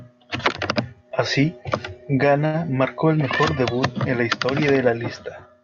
Así, Gaga marcó el mejor debut en la historia de la lista.